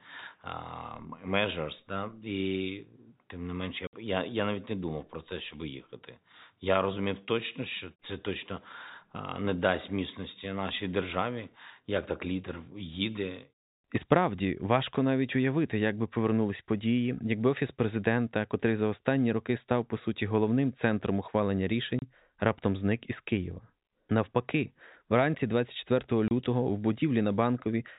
measures, да? і Тим не менше, я я, я навіть не думав про це, щоб їхати. Я розумів точно, що це точно не дасть міцності нашій державі, як так лідер їде. І справді важко навіть уявити, як би повернулись події, якби офіс президента, котрий за останні роки став по суті головним центром ухвалення рішень, раптом зник із Києва. Навпаки, вранці 24 лютого в будівлі на банкові